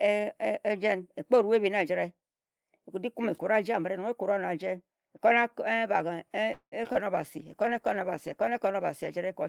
wut ejen, ekpor ruwe ehbin eji-rie, eji kume ekura ajie ekuna-n-kun erie